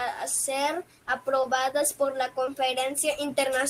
ser aprobadas por la Conferencia